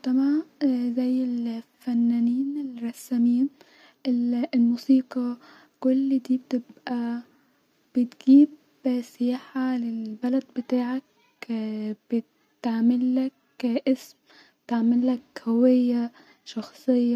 المحتمع زي ال- الفنانين-الرسامين-ال-الموسيقي كلي دي بتبقي بتجيب سياحه للبلاد بتاعك بتعملك اسم-بتعملك-هويه